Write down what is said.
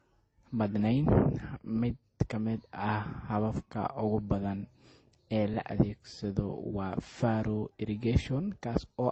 badnayn. Mid ka mid ah hababka ugu badan ee la adeegsado waa furrow irrigation, kaas oo